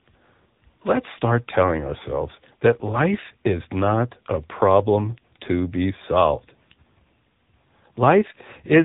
let's start telling ourselves that life is not a problem to be solved. Life is